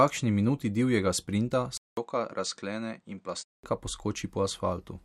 kakšni minuti divjega sprinta se roka razklene in plastenka poskoči po asfaltu.